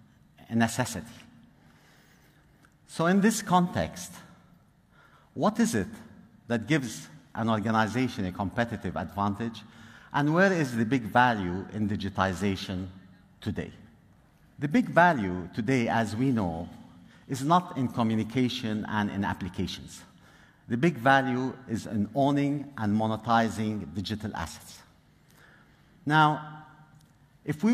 a necessity. So in this context, what is it that gives an organization a competitive advantage, and where is the big value in digitization today? The big value today, as we know, is not in communication and in applications. The big value is in owning and monetizing digital assets. Now, if we